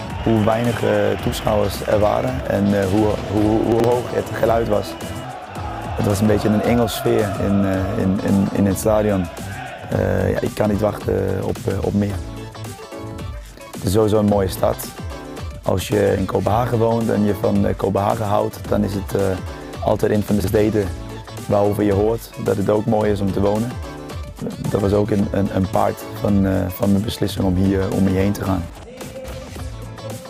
hoe weinig eh, toeschouwers er waren en hoe, hoe, hoe, hoog het geluid was. Het was een beetje een Engels sfeer in, in, in, in het stadion. Ja, ik kan niet wachten op, op meer. Het is sowieso een mooie stad. Als je in Kopenhagen woont en je van Kopenhagen houdt, dan is het altijd een van de steden waarover je hoort dat het ook mooi is om te wonen. Dat was ook een, een, een part van, eh, van mijn beslissing om hier eh, om hierheen te gaan.